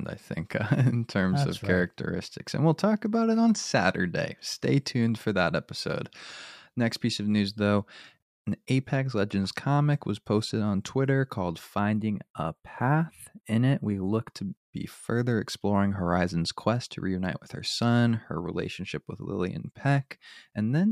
I think, uh, in terms That's of right. characteristics. And we'll talk about it on Saturday. Stay tuned for that episode. Next piece of news, though an Apex Legends comic was posted on Twitter called Finding a Path. In it, we look to be further exploring Horizon's quest to reunite with her son, her relationship with Lillian Peck, and then